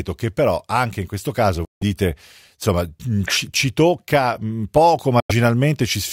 che però anche in questo caso dite insomma mm, ci, ci tocca mm, poco marginalmente, ci